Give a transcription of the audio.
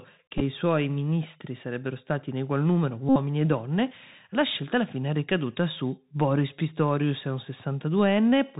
che i suoi ministri sarebbero stati in egual numero uomini e donne, la scelta alla fine è ricaduta su Boris Pistorius, è un 62enne